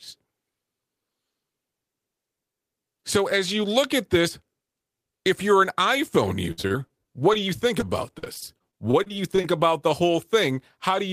So, as you look at this, if you're an iPhone user, what do you think about this? What do you think about the whole thing? How do you